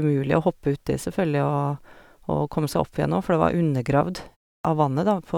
umulig å hoppe uti, selvfølgelig, og og å komme seg opp igjen òg, for det var undergravd av vannet, da, på